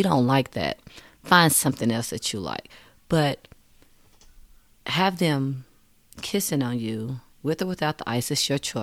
don't like that, find something else that you like. But have them kissing on you, with or without the ice, it's your